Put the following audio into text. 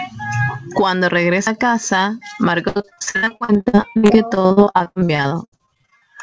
Cuándo regresa a casa, Margot se da cuenta de que todo ha cambiado.